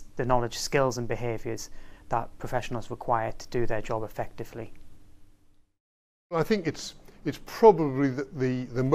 the knowledge, skills and behaviours that professionals require to do their job effectively? I think it's, it's probably the, the, the